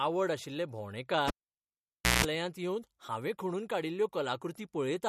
आवड आशिल्ले भोंवडेकार संग्रहालयांत येवन हांवें खणून काडिल्ल्यो कलाकृती पळयतां